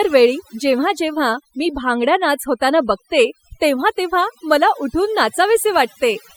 वेळी जेव्हा जेव्हा मी भांगडा नाच होताना बघते तेव्हा तेव्हा मला उठून नाचावेसे वाटते!